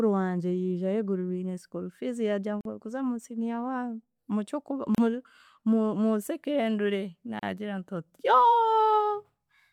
wangye yija ayegurubiine school fees yagira ngu orikuza mu senior one, mu- mu secondary naagira nti otyo,